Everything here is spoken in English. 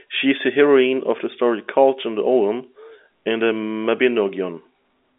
She is the heroine of the story "Culhwch and Olwen" in the Mabinogion.